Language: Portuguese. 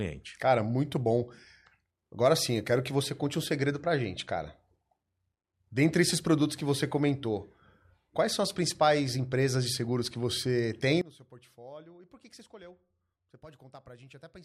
cliente. Cara, muito bom. Agora sim, eu quero que você conte um segredo para a gente, cara. Dentre esses produtos que você comentou, Quais são as principais empresas de seguros que você tem no seu portfólio e por que, que você escolheu? Você pode contar para a gente, até para